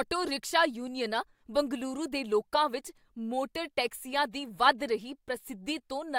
auto rickshaw ਯੂਨੀਅਨਾਂ ਬੰਗਲੁਰੂ ਦੇ ਲੋਕਾਂ ਵਿੱਚ ਮੋਟਰ ਟੈਕਸੀਆਂ ਦੀ ਵੱਧ ਰਹੀ ਪ੍ਰਸਿੱਧੀ ਤੋਂ